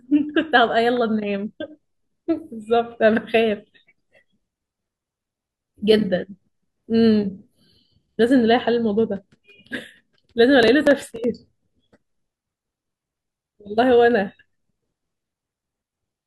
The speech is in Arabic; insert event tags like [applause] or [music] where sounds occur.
[laughs] كنت هبقى يلا ننام [laughs] بالظبط انا بخاف جدا امم لازم نلاقي حل الموضوع ده لازم الاقي له تفسير والله